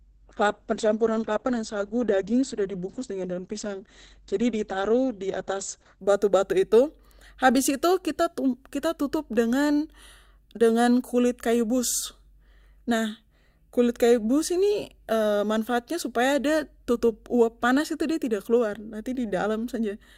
percampuran kelapa deng sagu daging sudah di bungkus dengan daun pisang jadi ditaruh di atas batu batu itu habis itu kita tutup dengan kita tutup dengan kulit kayu bus, nah kulit kayu bus ini manfaatnya supaya de tutup uap panas itu de tidak keluar de didalam saja